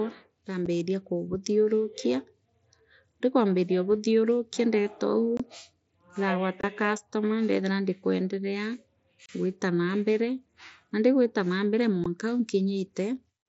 ndaambiria kuubuthiurukia ndikwambiria obuthurukia ndeeto ndagwata customer ndeethira ndikwenderea gwita naa mbere naandi gwita anaa mbere mwankau nkinyite